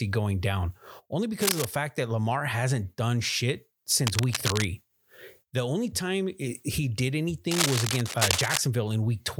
going down, only because of the fact that Lamar hasn't done shit since week three. The only time he did anything was against uh, Jacksonville in week